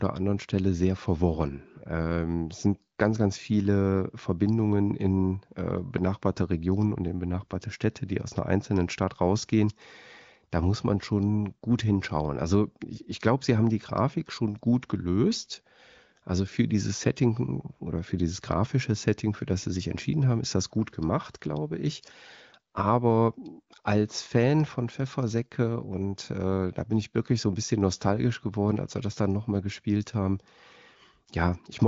oder anderen Stelle sehr verworren. Ähm, es sind ganz, ganz viele Verbindungen in äh, benachbarte Regionen und in benachbarte Städte, die aus einer einzelnen Stadt rausgehen. Da muss man schon gut hinschauen. Also ich, ich glaube, sie haben die Grafik schon gut gelöst. Also für dieses Setting oder für dieses grafische Setting, für das sie sich entschieden haben, ist das gut gemacht, glaube ich. Aber als Fan von Pfeffersäcke und äh, da bin ich wirklich so ein bisschen nostalgisch geworden, als wir das dann nochmal gespielt haben. Ja, ich